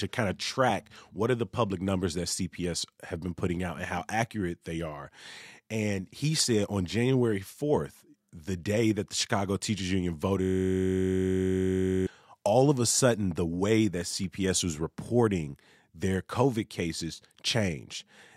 to kind of track what are the public numbers that CPS have been putting out and how accurate they are. And he said on January fourth, the day that the Chicago Teachers Union voted all of a sudden the way that CPS was reporting their COVID cases changed.